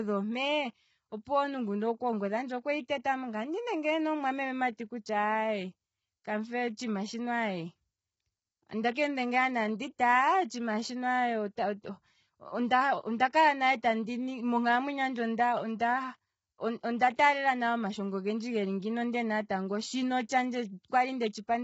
ompe, opuwo omuntu nguno ongodhi handje okwehi tetamo, ngaye otandi dhengele ne omumwameme mati kutya aaye, kamufe otshiima shino aye, otandi kemu dhengela kutya otshiima shino aaye, onda kala nale tandi, monkalamwenyo handje onda onda onda taalela nale omashongo geli ngino ndele natango shino tshandje kwali ndetshi pandela